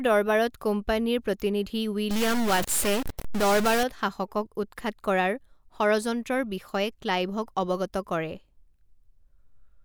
দৰবাৰত কোম্পানীৰ প্ৰতিনিধি উইলিয়াম ৱাটছে দৰবাৰত শাসকক উৎখাত কৰাৰ ষড়যন্ত্ৰৰ বিষয়ে ক্লাইভক অৱগত কৰে।